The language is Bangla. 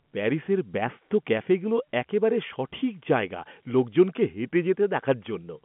প্যারিসের ব্যস্ত ক্যাফেগুলো একেবারে সঠিক জায়গা লোকজনকে হেঁটে যেতে দেখার জন্য।